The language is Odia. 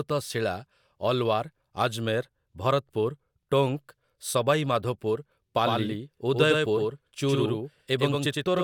ଶିଳା ଅଲୱାର, ଆଜମେର, ଭରତପୁର, ଟୋଙ୍କ, ସବାଇ ମାଧୋପୁର, ପାଲି, ଉଦୟପୁର, ଚୁରୁ ଏବଂ ଚିତୋରଗଡ଼